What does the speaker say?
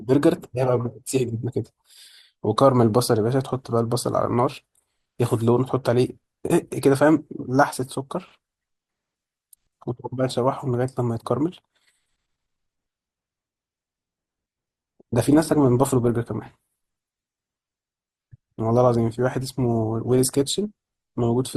البرجر تلاقيها بقى بتسيح جبنه كده وكرم البصل يا باشا تحط بقى البصل على النار ياخد لون تحط عليه إيه كده فاهم لحسة سكر وتقوم بقى تشوحهم لغاية لما يتكرمل ده في ناس أجمل من بافلو برجر كمان والله العظيم في واحد اسمه ويلز كيتشن موجود في